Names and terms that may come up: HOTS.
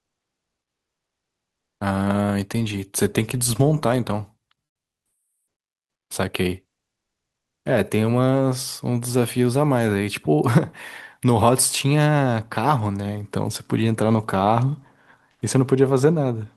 Ah, entendi. Você tem que desmontar, então. Saquei. É, tem umas, uns desafios a mais aí. Tipo, no HOTS tinha carro, né? Então você podia entrar no carro e você não podia fazer nada.